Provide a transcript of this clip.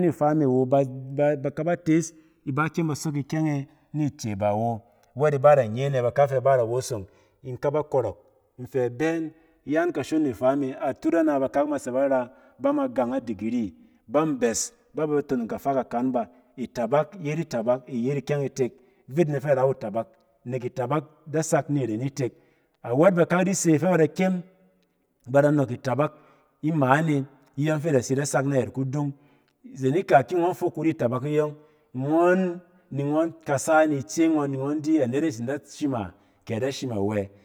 ni faa me awo, ba kaba tees iba kyem ba sok ikyɛng e n ice ba wo, wɛt iba iba da nye ɛnɛ? Bakak fɛ iba da wosong in kaba kↄrↄk in fɛ bɛ yin, yan kashon ni ifaa me atut ana, bakak ma tsɛ bar a, ba ma gang a degree ban bɛs, ba bɛ ba tonong kafa kakan ba. Itabak yet itabak iyet ikyɛng itek. Vita net fɛ rawu itabak, nek itabak da sak ni ren itek. Awɛt bak ak di se fɛ ba da kyem ba da nↄk itabak imɛɛne iyↄng fi ida tsi da sɛk nayɛt kudung. Izen ikak ki ngↄn fok kari itabak iyↄng ngↄn, ni ngↄn kasa ni ice ngↄn ni ngↄn di anet e tsin da shim a kɛ ada shim awɛ?